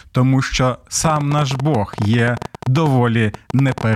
тому що сам наш Бог є доволі